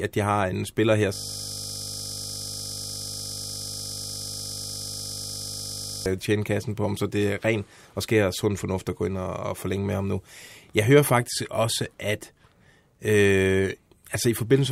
at de har en spiller her, kan tjene kassen på ham, så det er ren og skære sund fornuft at gå ind og, og forlænge med ham nu. Jeg hører faktisk også, at øh, altså i forbindelse